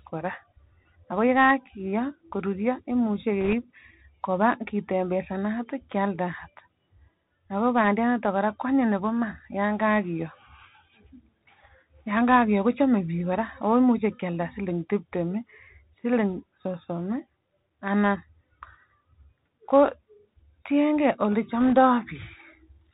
Koraa, ako yekakiyo koruryo kot imuche keib koba kitempesanat tii kialdat. Ako pandiat ndoniton Koraa kwanyiny nebo iman yon kakiyo, yon kakiyo kochome bik Koraa ako imuche Kialda siling tiptem nii siling sosom in anan ko tiyengee ole chomdo bik.